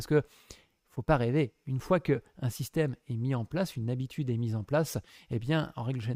que faut pas rêver. Une fois que un système est mis en place, une habitude est mise en place, eh bien, en règle